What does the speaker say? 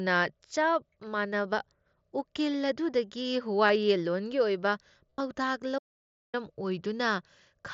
ꯆꯞ ꯃꯥꯟꯅꯕ ꯎꯀꯤꯜ ꯑꯗꯨꯗꯒꯤ ꯋꯥꯌꯦꯜꯂꯣꯟꯒꯤ ꯑꯣꯏꯕ ꯄꯥꯎꯇꯥꯛ ꯃꯔꯝ ꯑꯣꯏꯗꯨꯅ